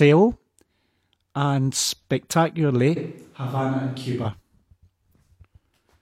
Seoul, and spectacularly, Havana in Cuba.